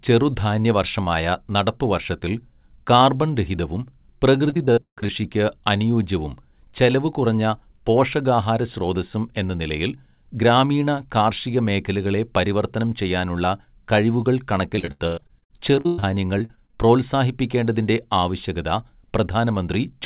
ചെറുധാന്യവർഷമായ നടപ്പുവർഷത്തിൽ, കാർബൺരഹിതവും പ്രകൃതിദത്തകൃഷിക്ക് അനുയോജ്യവും ചെലവുകുറഞ്ഞ പോഷകാഹാരസ്രോതസ്സും എന്ന നിലയിൽ, ഗ്രാമീണ കാർഷിക മേഖലകളെ പരിവർത്തനം ചെയ്യാനുള്ള കഴിവുകൾ കണക്കിലെടുത്ത്, ചെറുധാന്യങ്ങൾ പ്രോത്സാഹിപ്പിക്കേണ്ടതിന്റെ ആവശ്യകത പ്രധാനമന്ത്രി